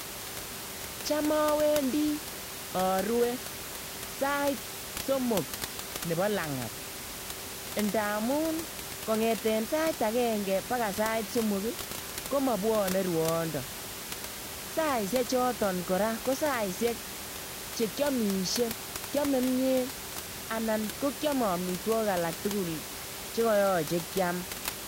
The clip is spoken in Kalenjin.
Cham awendi arue sait somok nebo langat ndamun kongete sait agenge paka sait somok komapwane ruondo. Saisiechoto kora ko saisiek che kiamisie kiame kimyet anan ko kiame amitwogik alak tugul che koyoche kiam.